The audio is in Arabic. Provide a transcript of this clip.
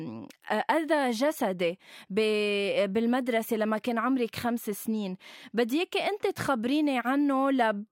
أذى جسدي بالمدرسة لما كان عمرك خمس سنين بدي إياكي أنت تخبريني عن منه ل